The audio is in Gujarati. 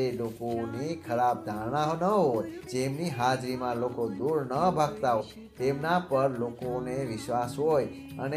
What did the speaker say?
લોકોની ખરાબ ધારણા ન હોય જેમની હાજરીમાં લોકો દૂર ન ભાગતા હોય તેમના પર લોકોને વિશ્વાસ હોય અને